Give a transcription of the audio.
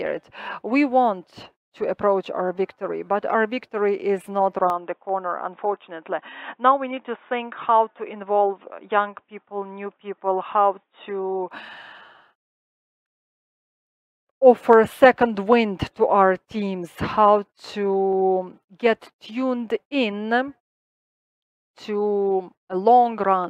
We want to approach our victory. But our victory is not around the corner, unfortunately. Now we need to think how to involve young people, new people, how to offer a second wind to our teams, how to get tuned in to a long run